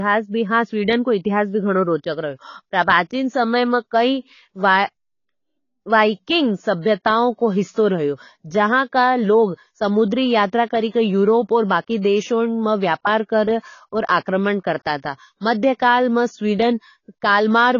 इतिहास भी, हाँ स्वीडन को इतिहास भी गणो रोचक रयो। प्रापाचिन समय में कई वाइकिंग सभ्यताओं को हिस्सा रहयो। जहां का लोग समुद्री यात्रा करी के यूरोप और बाकी देशों में व्यापार कर और आक्रमण करता था। मध्यकाल में स्वीडन कालमार